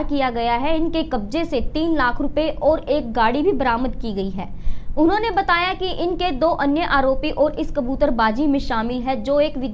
किया गया है इनके कब्जे से तीन लाख रुपए और एक गाड़ी भी बरामद की गई है उन्होंने बताया कि इनके दो अन्य आरोपी और इस कबूतरबाजी में शामिल है जो एक